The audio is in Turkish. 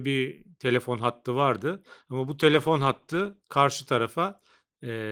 bir telefon hattı vardı ama bu telefon hattı karşı tarafa e,